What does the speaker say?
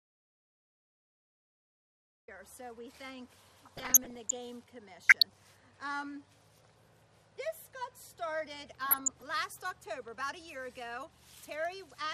here. So we thank them and the Game Commission. Um, this got started um, last October, about a year ago. Terry